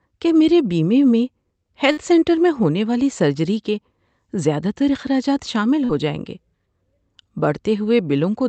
کہ میرے بیمے میں ہیلتھ سینٹر میں ہونے والی سرجری کے زیادہ تر اخراجات شامل ہو جائیں گے۔ بڑھتے ہوئے بلوں کو